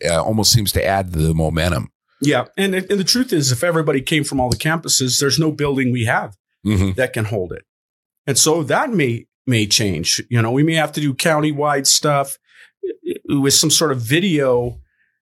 uh, almost seems to add the momentum. Yeah, and and the truth is, if everybody came from all the campuses, there's no building we have mm-hmm. that can hold it, and so that may may change. You know, we may have to do county-wide stuff eh, eh, with some sort of video